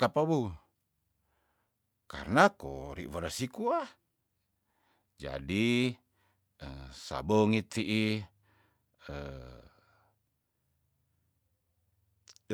kapa wu karna kori wara si kua jadi sabong i tii he